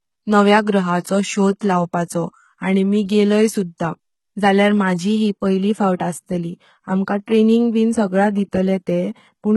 नव्या ग्रहाचो शोध लाउपाचो आणि मी गेल्ळाय सुधार जल्यार माजी यी पैली फौत असतली आमका ट्रेनिंग ब सगळा दीताले ते पण